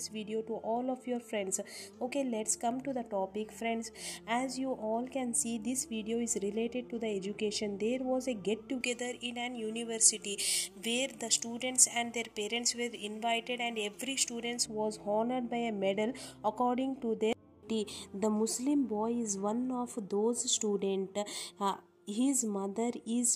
video to all of your friends okay let's come to the topic friends as you all can see this video is related to the education there was a get together in an university where the students and their parents were invited celebrated and every student was honored by a medal according to their the muslim boy is one of those student uh, his mother is